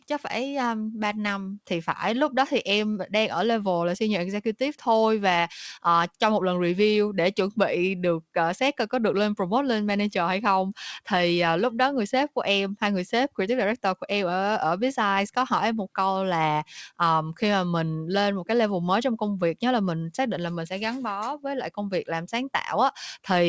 chắc phải um, 3 năm thì phải lúc đó thì em đang ở level là senior executive thôi và uh, trong một lần review để chuẩn bị được uh, xét coi có được lên promote lên manager hay không thì uh, lúc đó người sếp của em hai người sếp creative director của em ở ở Bizize có hỏi em một câu là um, khi mà mình lên một cái level mới trong công việc nhớ là mình xác định là mình sẽ gắn bó với lại công việc làm sáng tạo á thì